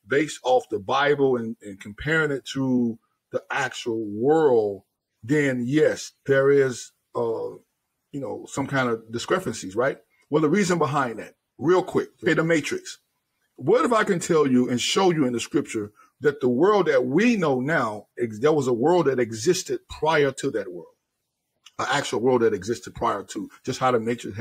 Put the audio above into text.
based off the Bible and, and comparing it to the actual world, then yes, there is, uh, you know, some kind of discrepancies, right? Well, the reason behind that, real quick, okay, the matrix. What if I can tell you and show you in the scripture that the world that we know now, there was a world that existed prior to that world? An actual world that existed prior to, just how the matrix